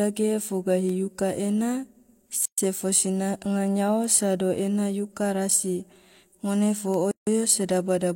ge fogahiyuka ena sefosina nga nyao sado ena yuka rasi ngone fo oyo sedaba dabu